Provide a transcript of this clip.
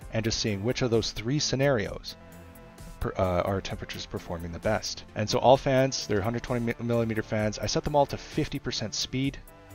and just seeing which of those three scenarios per, uh, are temperatures performing the best. And so all fans, they're 120 millimeter fans. I set them all to 50% speed.